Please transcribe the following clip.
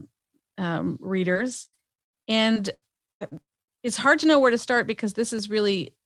um, readers. And uh, it's hard to know where to start because this is really